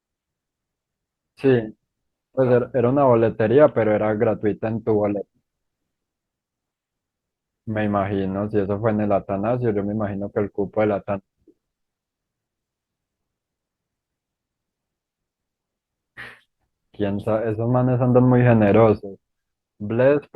Sí, pues era era una boletería, pero era gratuita en tu boleto, me imagino. Si eso fue en el Atanasio, yo me imagino que el cupo del Atanasio, quién sabe, esos manes andan muy generosos. Bless,